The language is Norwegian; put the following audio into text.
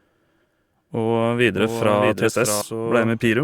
Og videre fra TSS, ble jeg med i Pirum.